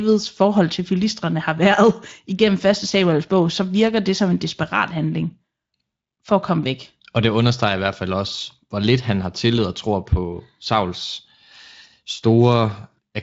Davids forhold til filistrene har været igennem 1. Samuels bog, så virker det som en desperat handling for at komme væk. Og det understreger i hvert fald også, hvor lidt han har tillid og tror på Sauls store